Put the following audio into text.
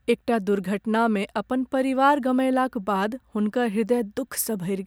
एकटा दुर्घटनामे अपन परिवार गमएलाक बाद हुनकर ह्रदय दुखसँ भरि